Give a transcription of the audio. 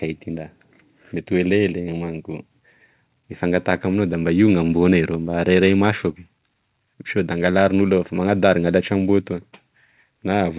iahy ty raha magna tany ka mety ho elaely iahy no any ko e fangatahako aminao da mba io gn'amboanay rô mba arahiray maso sao da angalarin'olo ao fa manadary ty alatr'amboa na